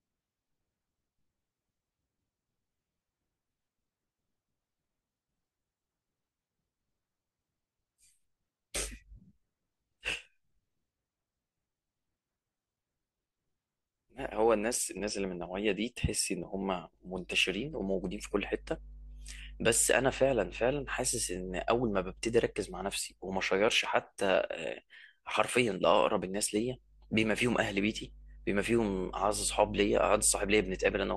لا هو الناس الناس اللي من النوعيه دي تحس ان هم منتشرين وموجودين في كل حته بس انا فعلا فعلا حاسس ان اول ما ببتدي اركز مع نفسي وما اشيرش حتى آه، حرفيا لاقرب الناس ليا بما فيهم اهل بيتي بما فيهم اعز صحاب ليا اعز صاحب ليا بنتقابل انا